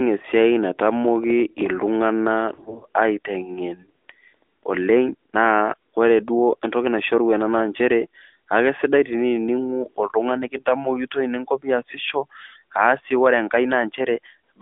esiai naitamoki iltunganak duo aitengen oleng. naa ore duo entoki naishoru ena naa nchere akesidai teniningu oltungani kintamokitoi niasisho. naa ore enkae sii naa nchere